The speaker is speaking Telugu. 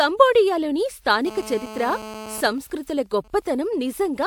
కంబోడియాలోని స్థానిక చరిత్ర, సంస్కృతుల గొప్పతనం నిజంగా